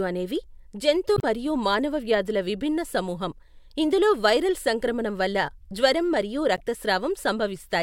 అనేవి జంతు మరియు మానవ వ్యాధుల విభిన్న సమూహం, ఇందులో వైరల్ సంక్రమణం వల్ల జ్వరం మరియు రక్తస్రావం సంభవిస్తాయి.